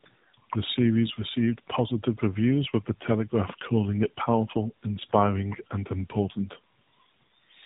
The series received positive reviews, with The Telegraph calling it powerful, inspiring, and important.